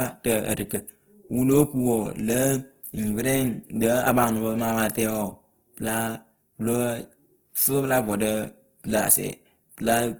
rɨ ǝrɨkǝ. ŋ wɨ wɨ lóo ku wɔɔ, lǝ̌ nyipɨrɛ lǝ̌ apaanʊpǝ mɨ apaatɛpǝ wɔɔ láa, lɔǝ Fɨ pɨla vɔɔɖǝ lǝ asɛɛ la